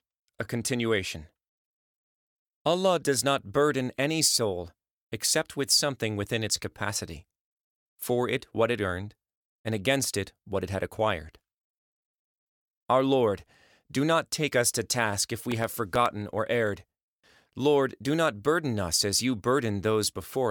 A continuation. Allah does not burden any soul except with something within its capacity for it what it earned, and against it what it had acquired. Our Lord, do not take us to task if we have forgotten or erred. Lord, do not burden us as you burden those before